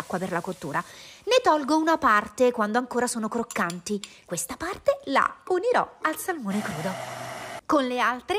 acqua per la cottura. Ne tolgo una parte quando ancora sono croccanti. Questa parte la unirò al salmone crudo. Con le altre